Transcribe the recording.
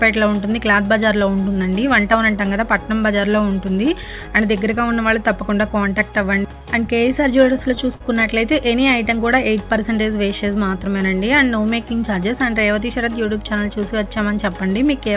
లాలపేటలో ఉంటుంది క్లాత్ బజార్లో ఉంటుందండి వన్ టౌన్ అంటాం కదా పట్నం బజార్లో ఉంటుంది అండ్ దగ్గరగా ఉన్న వాళ్ళు తప్పకుండా కాంటాక్ట్ అవ్వండి అండ్ కేఎస్ఆర్ జ్యువెలర్స్లో చూసుకున్నట్లయితే ఎనీ ఐటమ్ కూడా ఎయిట్ పర్సెంటేజ్ వేసేజ్ మాత్రమేనండి and no making charges and Revathi Sharath YouTube channel చూసి వచ్చామని చెప్పండి మీకు